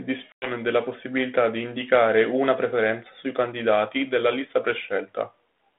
dispone della possibilità di indicare una preferenza sui candidati della lista prescelta.